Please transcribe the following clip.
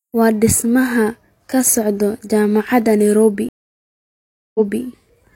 waxaa dhisme ka socda jaamacada nairobi